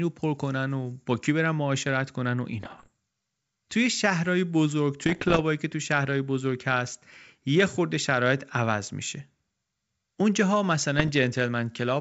پر کنن و با کی برن معاشرت کنن و اینها توی شهرهای بزرگ توی کلابایی که تو شهرهای بزرگ هست یه خورده شرایط عوض میشه اونجاها مثلا جنتلمن کلاب